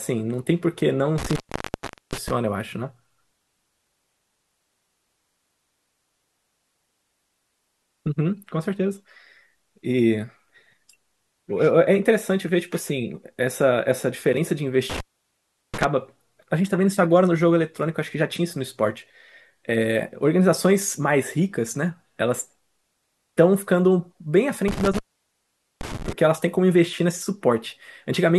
assim, não tem por que não funciona, eu acho, né? Uhum, com certeza. E Eu- É interessante ver, tipo assim, essa, essa diferença de investimento, acaba. A gente tá vendo isso agora no jogo eletrônico, acho que já tinha isso no esporte. É, organizações mais ricas, né? Elas estão ficando bem à frente porque elas têm como investir nesse suporte. Antigamente